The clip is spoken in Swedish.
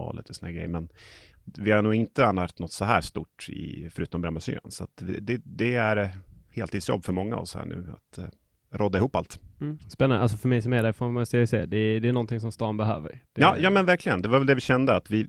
och såna grejer. Men vi har nog inte annat något så här stort i, förutom Brännmuseum. Så att det, det är heltidsjobb för många av oss här nu att eh, rodda ihop allt. Mm. Spännande, alltså för mig som är därifrån måste jag säga, det är, det är någonting som stan behöver. ja, är... ja men verkligen, det var väl det vi kände, att vi,